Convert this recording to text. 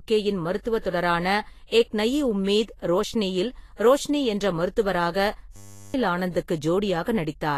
ஓகேயின் மருத்துவத் தொடரான ஏக் நயி உம்மீத் - ரோஷ்னியில் ரோஷினி என்ற மருத்துவராக சாஹில் ஆனந்துக்கு ஜோடியாக நடித்தார்.